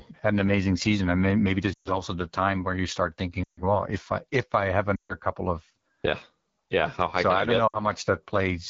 had an amazing season, and may, maybe this also the time where you start thinking well, if I if I have another couple of yeah, yeah, how high? So I, I don't know much that plays